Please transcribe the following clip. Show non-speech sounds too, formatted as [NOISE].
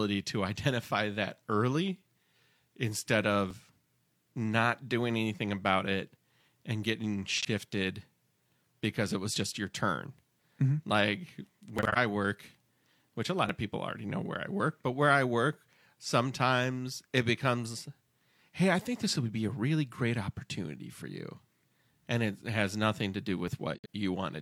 to [LAUGHS] identify that early, instead of not doing anything about it and getting shifted because it was just your turn. Mm-hmm. Like where I work, which a lot of people already know where I work, but where I work, sometimes it becomes, hey, I think this would be a really great opportunity for you and it has nothing to do with what you want to